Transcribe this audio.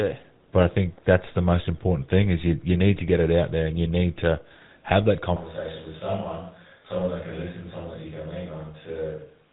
Yeah. But I think that's the most important thing is you, you need to get it out there and you need to have that conversation with someone, someone that can listen, someone that you can lean on to